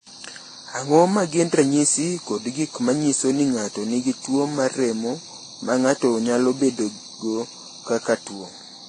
"Ang’o ma gin ranyisi kod gik ma nyiso ni ng’ato nigi tuwo mar remo ma ng’ato nyalo bedogo kaka tuwo